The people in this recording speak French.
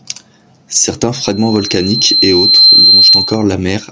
Certains fragments volcaniques et autres longent encore la mer à